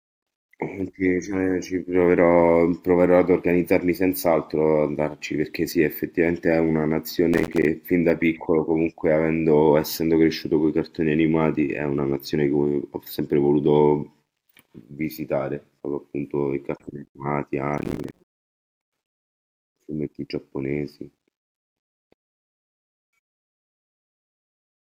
Sì, cioè, ci proverò, proverò ad organizzarmi senz'altro ad andarci perché sì, effettivamente è una nazione che fin da piccolo, comunque avendo, essendo cresciuto con i cartoni animati, è una nazione che ho ho sempre voluto visitare, proprio appunto i cartoni animati, anime, fumetti giapponesi.